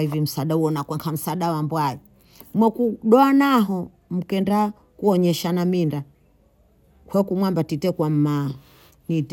hivi msaada huo nakueka msaada wa mbwayi, mwekudoha nao mkaenda kuonyeshana minda, kweku mwamba tiite kwa mma, niite